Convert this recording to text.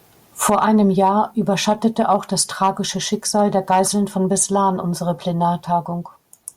Vor einem Jahr überschattete auch das tragische Schicksal der Geiseln von Beslan unsere Plenartagung.